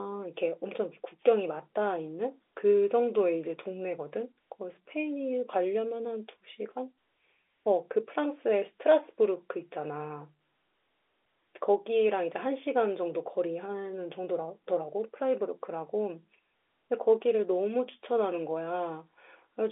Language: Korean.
이렇게 엄청 이렇게 국경이 맞닿아 있는 그 정도의 이제 동네거든. 거기 스페인이 가려면 한 두시간 어, 그 프랑스의 스트라스부르크 있잖아. 거기랑 이제 한시간 정도 거리 하는 정도라더라고. 프라이부르크라고. 근데 거기를 너무 추천하는 거야. 그래가지고